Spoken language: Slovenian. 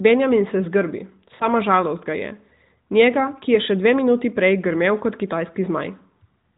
Benjamin se zgrbi, sama žalost ga je, njega, ki je še dve minuti prej grmel kot kitajski zmaj.